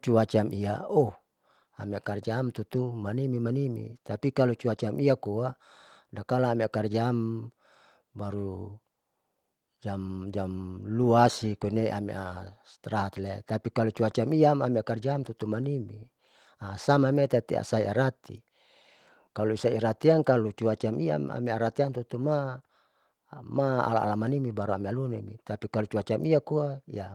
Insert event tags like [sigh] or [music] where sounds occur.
cuaca amiao amiakarjaam tutu manimi manimi tapi kalo cuacaam iakoa adakala amiakarjaam, baru jam jam luasi koine ami ahistirahatle tapikalo cuaca lemiaam amiakarjaam tutumanimi [hesitation] sama mee tatiasai arati kalolose eratiam kalo cuaca amian amiaratiam hutuma maalaala manimibaru amialunim, tapikalo cuacaemiakoa hiya